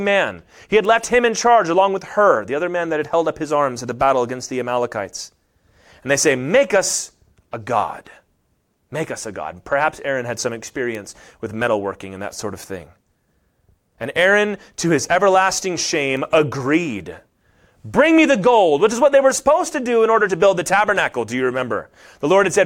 man. He had left him in charge along with Hur, the other man that had held up his arms at the battle against the Amalekites. And they say, Make us a god. Make us a god. Perhaps Aaron had some experience with metalworking and that sort of thing. And Aaron, to his everlasting shame, agreed. Bring me the gold, which is what they were supposed to do in order to build the tabernacle. Do you remember? The Lord had said,